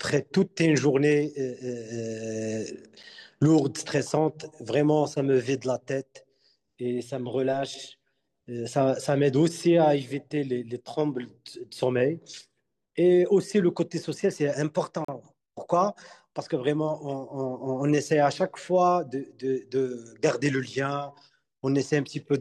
après toute une journée euh, euh, lourde, stressante, vraiment, ça me vide la tête et ça me relâche. Euh, ça, ça m'aide aussi à éviter les, les trembles de sommeil. Et aussi, le côté social, c'est important. Pourquoi? Parce que vraiment, on, on- on essaie à chaque fois de, de- de garder le lien. On essaie un petit peu